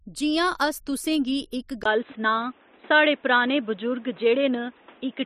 जि'यां अस तुसें गी इक गल्ल सनांऽ साढ़े पराने बजुर्ग जेह्ड़े न इक